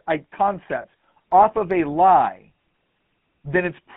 uh, concepts off of a lie, then it's